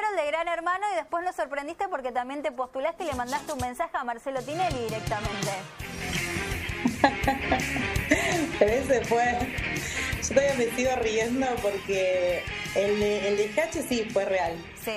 el de Gran Hermano y después lo sorprendiste porque también te postulaste y le mandaste un mensaje a Marcelo Tinelli directamente. Pero ese fue... Yo todavía me sigo riendo porque el de, el de H sí fue real. Sí.